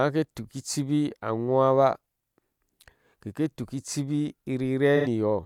hake tuki ichibi na ŋwa ba keke tuki ichibin ni ire ninyo